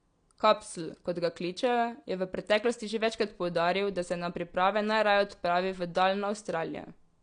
Kapsl, kot ga kličejo, je v preteklosti že večkrat poudaril, da se na priprave najraje odpravi v daljno Avstralijo.